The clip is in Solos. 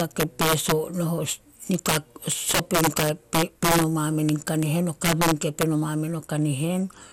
ke peso sopen kai peno mamen o kanihen, o kabin ke peno mamen o kanihen.